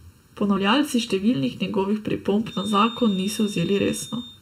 Ponavljalci številnih njegovih pripomb na zakon niso vzeli resno.